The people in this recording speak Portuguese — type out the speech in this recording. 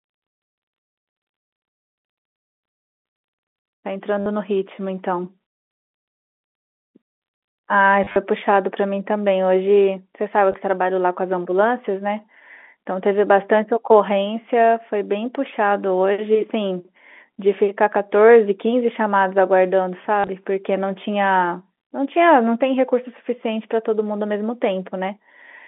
Tá entrando no ritmo, então. Ai, foi puxado pra mim também. Hoje, você sabe que eu trabalho lá com as ambulâncias, né? Então teve bastante ocorrência, foi bem puxado hoje, sim, de ficar 14, 15 chamados aguardando, sabe? Porque não tinha, não tinha, não tem recurso suficiente para todo mundo ao mesmo tempo, né?